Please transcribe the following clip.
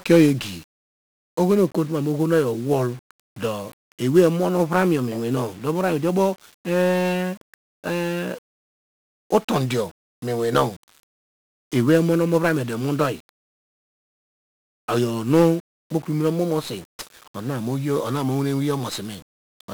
ohonu ekotoma ohonu oyi owol do ewei emon ovrayo miwino do ovramiyo oju boko motudiyo miwin no ewei emon omovram yo do emode oyi oyonu momene omomosi ona moyi omosime